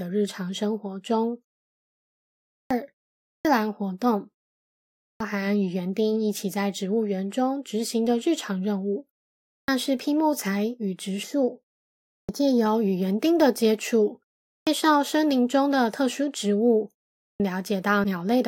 的日常生活中；二、自然活动，包含与园丁一起在植物园中执行的日常任务。像是劈木材与植树，借由与园丁的接触，介绍森林中的特殊植物，了解到鸟类的